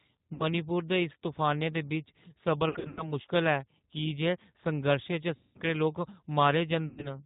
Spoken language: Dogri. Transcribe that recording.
मणिपुर दे इस तफानै दे बिच्च सबर करना मुश्कल ऐ, की जे संघर्शै च सैकड़ें लोक मारे जंदे न।